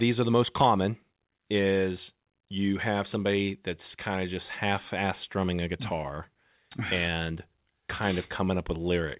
these are the most common is you have somebody that's kind of just half-ass strumming a guitar and kind of coming up with lyrics,